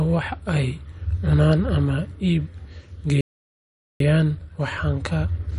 wax ay cunaan ama iib geeyaan waxaan ka